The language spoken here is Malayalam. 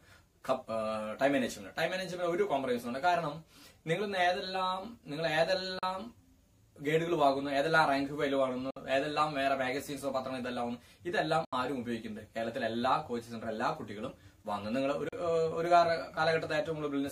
ടൈം മാനേജ്മെന്റ് ടൈം മാനേജ്മെന്റ് ഒരു കോംപ്രമൈസ് ഉണ്ട് കാരണം നിങ്ങൾ ഏതെല്ലാം നിങ്ങൾ ഏതെല്ലാം ഗൈഡുകൾ വാങ്ങുന്നു ഏതെല്ലാം റാങ്ക് ഫയൽ വാങ്ങുന്നു ഏതെല്ലാം വേറെ മാഗസീൻസോ പത്രങ്ങൾ ഇതെല്ലാം വന്നു ഇതെല്ലാം ആരും ഉപയോഗിക്കുന്നുണ്ട് കേരളത്തിലെ എല്ലാ കോച്ചിങ് സെന്റർ എല്ലാ കുട്ടികളും വാങ്ങുന്നു നിങ്ങൾ ഒരു ഒരു കാലഘട്ടത്തിൽ ഏറ്റവും കൂടുതൽ